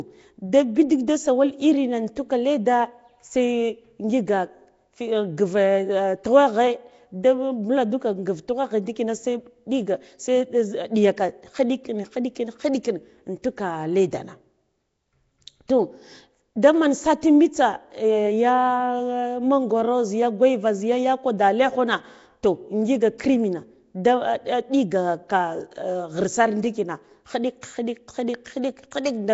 da bidig da sawal irina intuk leda se ngige fi nghive tuwagha da bu buladu ka ngiv tuwa gha ndikina se ɗiga se se ɗiya ka khiɗi kina khiɗi kina khiɗi kin untuka ledana toh daman sati mitsa ya mangoro zhiya guava zhiya yakuwa da alekhona toh ngik krimi na da ndikaga ghirsar ndikina khiɗik khiɗik khiɗik khiɗik khiɗik da